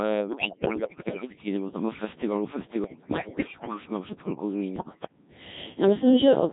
takhle výběrové přehlídky nebo toho festivalu festivalu, jak si eh, sama před chvilkou zmínila? Já myslím, že od